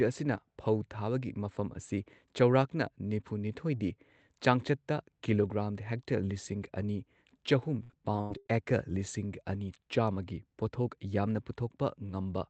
ꯑꯁꯤꯅ ꯐꯧ ꯊꯥꯕꯒꯤ ꯃꯐꯝ ꯑꯁꯤ ꯆꯥꯎꯔꯥꯛꯅ ꯅꯤꯐꯨ ꯅꯤꯊꯣꯏ ꯗꯤ ꯆꯥꯡꯆꯠꯇ ꯀꯤꯂꯣꯒ꯭ꯔꯥꯝ ꯍꯦꯛꯇꯔ ꯂꯤꯁꯤꯡ ꯑꯅꯤ ꯆꯍꯨꯝ ꯄꯥꯎꯟ ꯑꯦꯀꯔ ꯂꯤꯁꯤꯡ ꯑꯅꯤ ꯆꯥꯝꯃ ꯒꯤ ꯄꯣꯠꯊꯣꯛ ꯌꯥꯝꯅ ꯄꯨꯊꯣꯛꯄ ꯉꯝꯕ